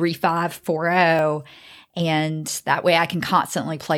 three five four zero oh. And that way I can constantly play